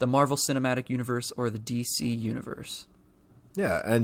the Marvel Cinematic Universe or the DC Universe. Yeah, and